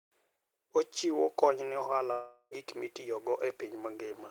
Ochiwo kony ne ohala gik mitiyogo e piny mangima.